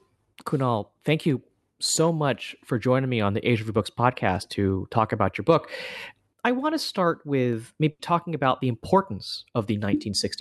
Kunal, thank you so much for joining me on the Age of Books podcast to talk about your book. I want to start with maybe talking about the importance of the 1965